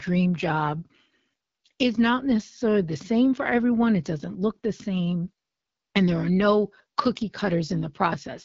dream job, is not necessarily the same for everyone. It doesn't look the same. And there are no cookie cutters in the process.